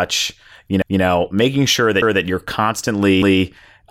touch, you know, making sure that you're constantly